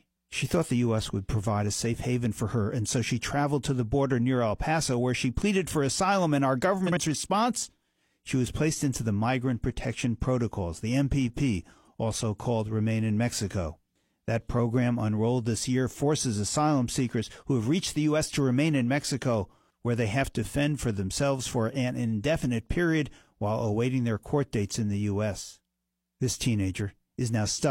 She thought the U.S. would provide a safe haven for her, and so she traveled to the border near El Paso where she pleaded for asylum and our government's response. She was placed into the Migrant Protection Protocols, the MPP, also called Remain in Mexico. That program unrolled this year forces asylum seekers who have reached the U.S. to remain in Mexico, where they have to fend for themselves for an indefinite period while awaiting their court dates in the U.S. This teenager is now stuck